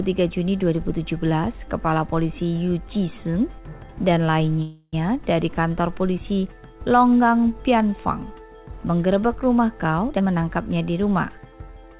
Juni 2017, Kepala Polisi Yu Ji-sung dan lainnya dari kantor polisi Longgang Pianfang menggerebek rumah kau dan menangkapnya di rumah.